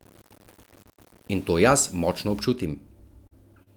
In to jaz močno občutim.